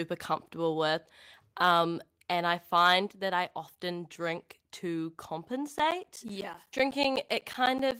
super comfortable with. Um, and I find that I often drink to compensate. Yeah. Drinking, it kind of